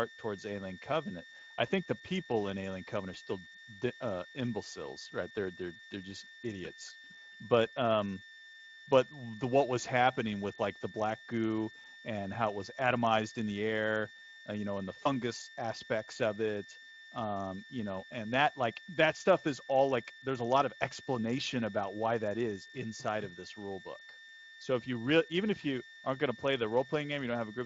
towards Alien Covenant. I think the people in Alien Covenant are still uh, imbeciles, right? They're they're they're just idiots, but um, but the what was happening with like the black goo and how it was atomized in the air, uh, you know, and the fungus aspects of it, um, you know, and that like that stuff is all like there's a lot of explanation about why that is inside of this rule book. So if you really, even if you aren't going to play the role playing game, you don't have a grip